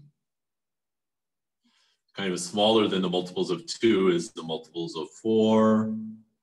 kind of smaller than the multiples of two is the multiples of four.